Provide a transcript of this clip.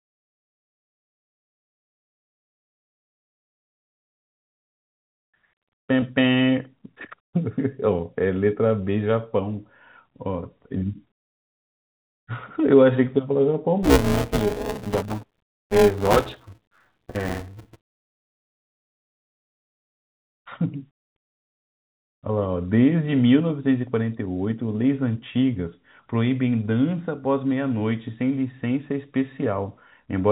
Pem, pem. Ó, é letra B, Japão. Ó, Eu achei que tu ia falar Japão mesmo, né? Que é, o Japão é exótico. É. Olha lá, ó. Desde 1948, leis antigas proíbem dança após meia-noite sem licença especial, embora